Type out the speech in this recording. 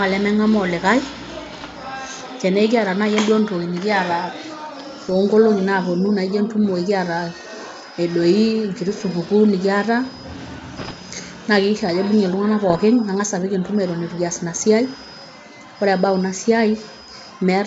lemenkamaa olikai, tene kiata nai entoki duo nekiata too nkolong'i naaponu naijo entumo kiata e doi enkiti supukuu nekiata, naikikisha ajo abung'ie iltung'anak pookin nang'asa apik entumo eton itu kias ina siai, ore ebau ina siai meetai